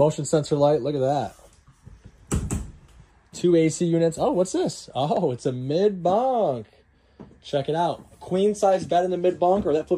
Motion sensor light. Look at that. Two AC units. Oh, what's this? Oh, it's a mid bunk. Check it out. Queen size bed in the mid bunk, or that flips